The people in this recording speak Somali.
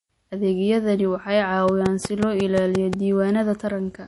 Adeegyadani waxay caawiyaan si loo ilaaliyo diiwaannada taranka.